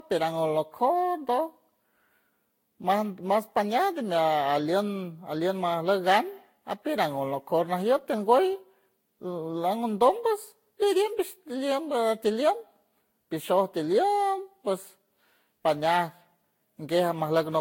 pirang alokon doj ma mas pañaj de aliend aliend mas gan apirang alnocor najiet tiel ungüey langondom pues pidiem liem tiliem pishoj tiliem pss pañaj gue almajlack nop